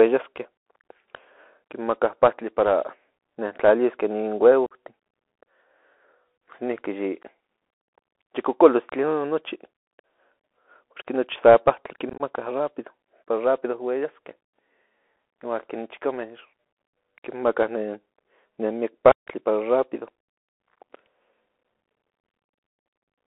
hueyaske kin maka patli para nen tlaliske nin hievotin niki yi kokolistli in non nochi porque nochi sa patli kin maka para rápido hueyaske huan ke ichkame kin maka nen mieke patli para rápido